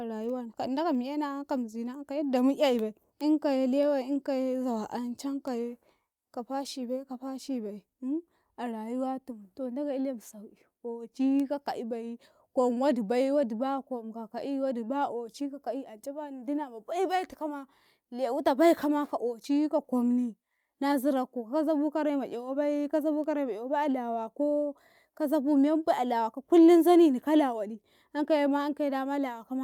A rayuwamu ka ina ka mi'yannan ka mizina an ka yadda mu'aibi inkaye lewai inkaye zawa an cankaye ka fashibai ka fashibai a rayuwatumu to ndagai ilemu sau'i ,oci kaka'ibai kwan wodibai wodi ba kwan kaka'i wodi ba oci kaka'i ance ban dina ma baibai tikama lewita baikama ka oci ka kwamni na zirokko ka zabu kare ma 'yawosaii ka zabu karama 'yawobaia lawako ka zabu membai a lawako kullum zanini kala waɗi'yankaye ma 'yanka dama lawakama